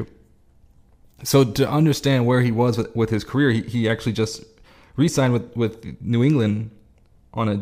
So to understand where he was with, with his career, he, he actually just re-signed with, with New England on a